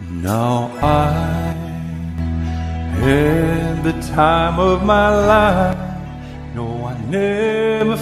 Now I had the time of my life. No, I never